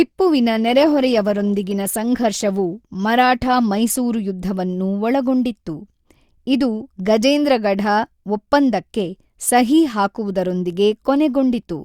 ಟಿಪ್ಪುವಿನ ನೆರೆಹೊರೆಯವರೊಂದಿಗಿನ ಸಂಘರ್ಷವು ಮರಾಠಾ-ಮೈಸೂರು ಯುದ್ಧವನ್ನು ಒಳಗೊಂಡಿತ್ತು, ಇದು ಗಜೇಂದ್ರಗಡ ಒಪ್ಪಂದಕ್ಕೆ ಸಹಿ ಹಾಕುವುದರೊಂದಿಗೆ ಕೊನೆಗೊಂಡಿತು.